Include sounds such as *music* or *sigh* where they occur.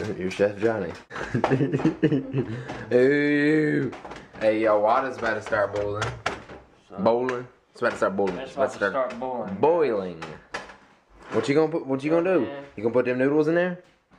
you're Chef Johnny. *laughs* Ooh. Hey, yo, water's about to start boiling. So, bowling. It's about to start boiling. It's about, to start, start boiling. Boiling. What you gonna put? What you gonna do? You gonna put them noodles in there?